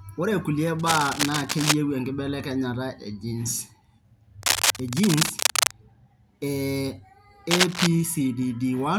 ore kulie baa naa keyau enkibelekenyata e genes e APCDD1